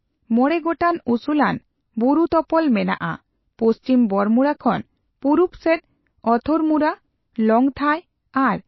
ᱢᱚᱬᱮ ᱜᱚᱴᱟᱝ ᱩᱥᱩᱞᱟᱱ ᱵᱩᱨᱩᱛᱚᱯᱚᱞ ᱢᱮᱱᱟᱜ ᱟ, ᱯᱩᱪᱷᱤᱢ ᱵᱚᱲᱢᱩᱨᱟ ᱠᱷᱚᱱ ᱯᱩᱨᱩᱵ ᱥᱮᱫ ᱚᱛᱷᱚᱨᱢᱩᱨᱟ, ᱞᱚᱝᱛᱷᱟᱭ ᱟᱨ